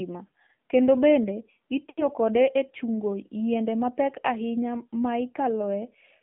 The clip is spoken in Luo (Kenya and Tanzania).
sitima. Kendo bende itiyo kode e chungo yiende mapek ahinya ma ikaloe